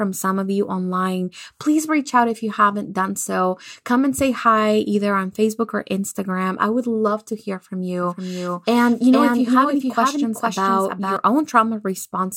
from some of you online. Please reach out if you haven't done so. Come and say hi either on Facebook or Instagram. I would love to hear from you. And you know, if you have any questions about your own trauma responses